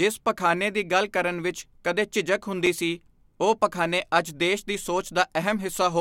ਜਿਸ ਪਖਾਨੇ ਦੀ ਗੱਲ ਕਰਨ ਵਿੱਚ ਕਦੇ ਝਿਝਕ ਹੁੰਦੀ ਸੀ, ਉਹ ਪਖਾਨੇ ਅੱਜ ਦੇਸ਼ ਦੀ ਸੋਚ ਦਾ ਅਹਿਮ ਹਿੱਸਾ ਹੋ